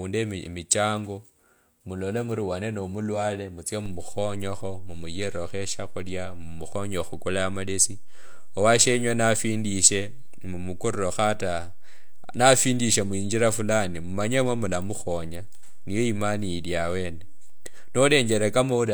unde michango mulole muri wane nomulwale mutsie mumukhonyekho mumuyirirakho eshakhulwa mumukhenye okhukhula amalesi owacho na findishe mumukurirekho hata nafindishe muinjila fulani. mmanye mwalamukhunya niyo imani ili awene. Nolenjele kama ori